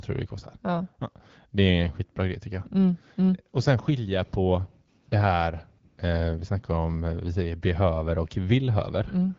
tror du det kostar? Ja. Ja. Det är en skitbra grej tycker jag. Mm. Mm. Och sen skilja på det här, eh, vi snackar om, eh, vi säger behöver och villhöver. Mm.